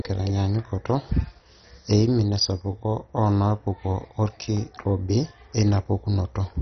tenkitanyaanyukoto, emion esapuk oonaapuku orkirobi eina pukunoto.